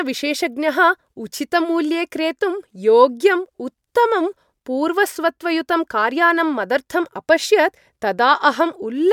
वाहनविशेषज्ञः उचितमूल्ये क्रेतुं योग्यम् उत्तमं पूर्वस्वत्वयुतं कार्यानं मदर्थम् अपश्यत् तदा अहं